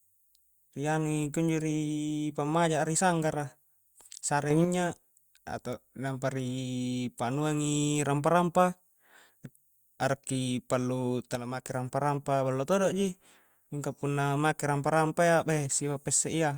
ri anui kunjo ri pammaja'a ri sanggara, sare minnya' atau nampa rii pangnganuang i rampa-rampa, arakki pallu tala make rampa-rampa ballo todo ji mingka punna make rampa-rampayya beihh sipa' pa isse iya